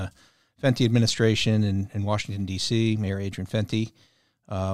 the Fenty administration in, in Washington, D.C., Mayor Adrian Fenty, uh,